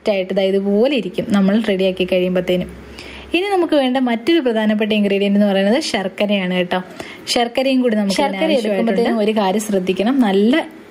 കറക്റ്റായിട്ട് അതായത് ഇതുപോലെ ഇരിക്കും നമ്മൾ റെഡിയാക്കി കഴിയുമ്പോഴത്തേനും ഇനി നമുക്ക് വേണ്ട മറ്റൊരു പ്രധാനപ്പെട്ട ഇൻഗ്രീഡിയൻ്റ് എന്ന് പറയുന്നത് ശർക്കരയാണ് കേട്ടോ ശർക്കരയും കൂടി നമുക്ക് ശർക്കര എടുക്കുമ്പോഴത്തേനും ഒരു കാര്യം ശ്രദ്ധിക്കണം നല്ല